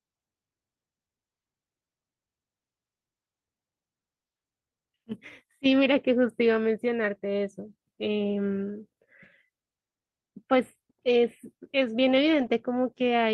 Sí, mira que justo iba a mencionarte eso. Em, pues es, es bien evidente como que